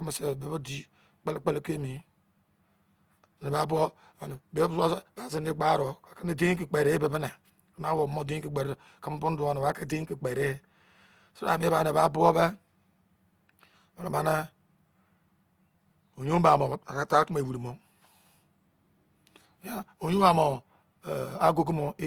keme se bebe di kpele kpele ke mi eba buwu by zine gba ro e ke me dein ke kpe de be mene e na wobo bo mo dein ke kpede keme bonu do wa ne wo ake me oyun amu eh ogugu mo